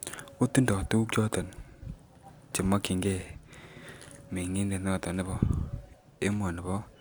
kotindo tuguk chechang chemonkyingen mengindet noton nebo emoni bo